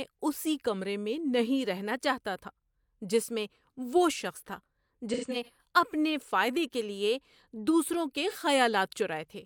اسی کمرے میں نہیں رہنا چاہتا تھا جس میں وہ شخص تھا جس نے اپنے فائدے کے لیے دوسروں کے خیالات چرائے تھے۔